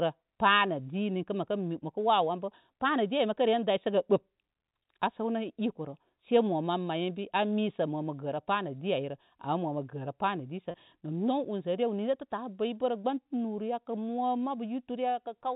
pa nə di, ninkə məkə wawəwanbə pá nə di məkəre daysəgə gbəp. A səwnə ikorə sai momən may inbi a misə mo mə gərə pá nədi ayro ama mo mə gərə pá nə di sə nə noy unsərərew nə nettətə a bəybərə mo mabu yutəri ya, kə kaw